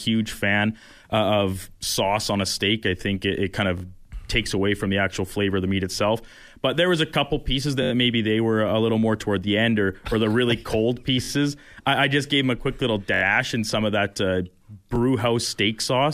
huge fan uh, of sauce on a steak. I think it, it kind of takes away from the actual flavor of the meat itself. But there was a couple pieces that maybe they were a little more toward the end, or or the really cold pieces. I, I, just gave them a quick little dash in some of that uh, brew house steak sauce,